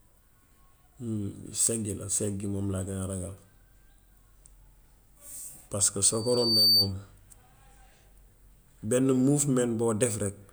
segg la. Segg moom laa gën a ragal paska soo ko rombee moom, benn mofemen boo def rekk